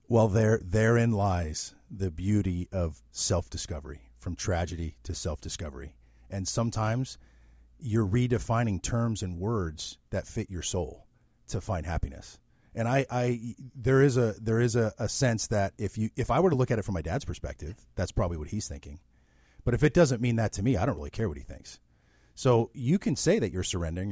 Well, there therein lies the beauty of self-discovery, from tragedy to self-discovery. And sometimes you're redefining terms and words that fit your soul to find happiness. And I, I there is a there is a, a sense that if you if I were to look at it from my dad's perspective, that's probably what he's thinking. But if it doesn't mean that to me, I don't really care what he thinks. So you can say that you're surrendering